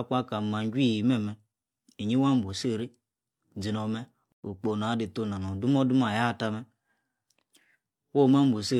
aku aka ma chui inyi wa bua isi-ri zenome okpo na adeta onah nono domo-domo ayata mer woh ma bua isi-ri